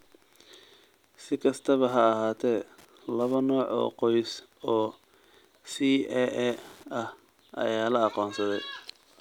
Si kastaba ha ahaatee, laba nooc oo qoys oo CAA ah ayaa la aqoonsaday.